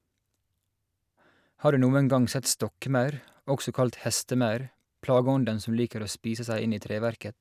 Har du noen gang sett stokkmaur, også kalt hestemaur, plageånden som liker å spise seg inn i treverket?